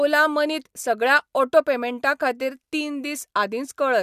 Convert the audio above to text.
Ola money त सगळ्या auto पेमेंटां खातीर तीन दीस आदींच कऴय.